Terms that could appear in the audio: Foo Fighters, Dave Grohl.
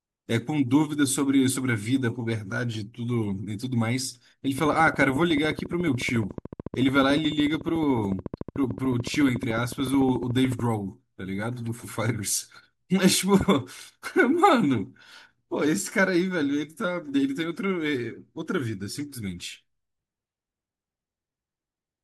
é com dúvidas sobre, sobre a vida, a puberdade e tudo, e tudo mais. Ele fala: Ah, cara, eu vou ligar aqui pro meu tio. Ele vai lá e ele liga pro, pro, pro tio, entre aspas, o, o Dave Grohl, tá ligado? Do Foo Fighters. Mas, tipo, mano, pô, esse cara aí, velho, ele tá, ele tem outra, eh, outra vida, simplesmente.